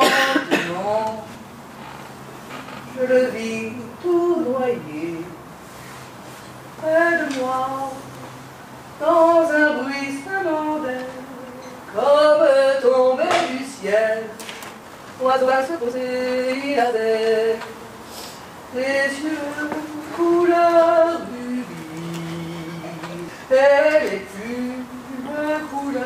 lentement, je le vis tout noyer. près de moi, dans un bruit d'air, comme tombé du ciel. L'oiseau va se poser, il avait les yeux couleur rubis et les plumes couleur